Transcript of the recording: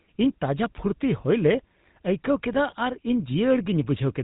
ᱤᱧ ᱛᱟᱡᱟ ᱯᱷᱩᱨᱛᱤ ᱦᱚᱭᱞᱮ ᱟᱹᱭᱠᱟᱹᱣ ᱠᱮᱫᱟ ᱟᱨ ᱤᱧ ᱡᱤᱭᱟᱹᱲ ᱜᱮᱧ ᱵᱩᱡᱷᱟᱹᱣ